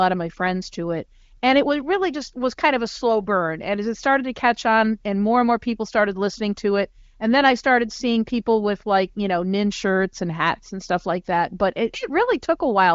lot of my friends to it. And it was really just was kind of a slow burn. And as it started to catch on and more and more people started listening to it, and then I started seeing people with like, you know, nin shirts and hats and stuff like that. But it, it really took a while